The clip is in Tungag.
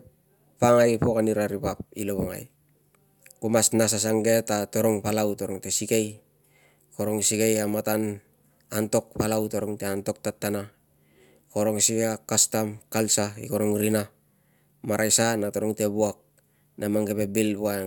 si pakangai pok anira ri vap i lovongai. Ku mas nas asange ta tarong palau tarong te sikei, tarong sikei a matan antok palau tarung te antok tatana, karong sikei a kastam kalsa i karong rina, marai sa na tarung te wuak na mang keve bil woiang